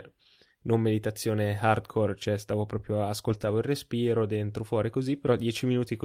non meditazione hardcore, cioè stavo proprio, ascoltavo il respiro dentro, fuori così, però 10 minuti